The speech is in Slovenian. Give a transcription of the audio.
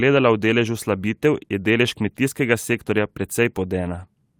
gledala v deležu slabitev, je delež kmetijskega sektorja precej pod ena.